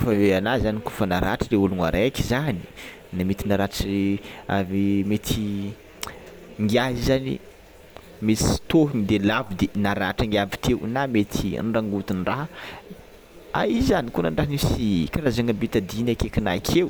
Kôfa renao zany kôfa naratra le ologno araika zany na mety naratra ngiahy io zany misy tohina de lavo de naratra ingiah na mety norangotondraha aiza ko nandraha misy karazana betadine akaikinay akeo,